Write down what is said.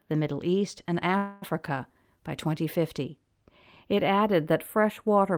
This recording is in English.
the Middle East, and Africa by 2050. It added that freshwater